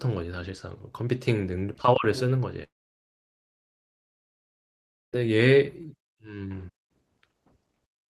거지 사실상. 컴퓨팅 능 파워를 쓰는 거지 근데 얘, 음,